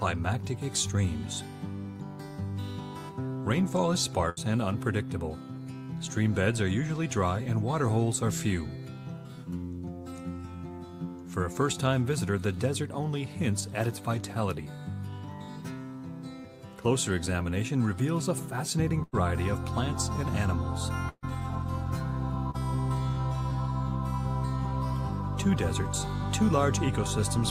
climactic extremes. Rainfall is sparse and unpredictable. Stream beds are usually dry and water holes are few for a first-time visitor, the desert only hints at its vitality. Closer examination reveals a fascinating variety of plants and animals. Two deserts, two large ecosystems